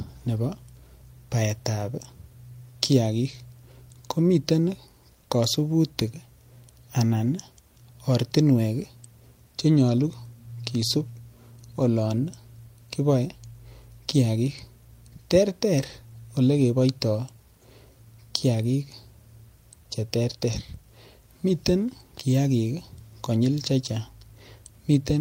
nebo baetab kiagik komiten kasunutik anan ortinwek che nyalu kisup olon kiboe kiagik. Terter eleboito kiagik cheterter. Miten kiagik konyil che chang. Miten